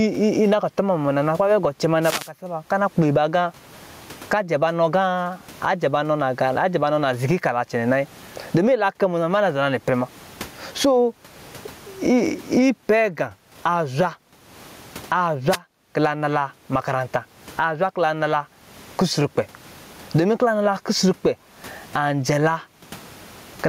inaku ma muna kɔ ba ma na ba kasa ba ka na kpl ɔ iba ga kajɛ ba nɔ naga ajɛ ba nɔ na ziki kala cɛnɛ nayi donu lakɛ munɔ ni ama lazela nipɛ ma so ipɛ ga azwa azwa kɔ lana mak aranta azwa kɔ lana la kusru kpɛ nkɔ kusurkpɛ anjɛ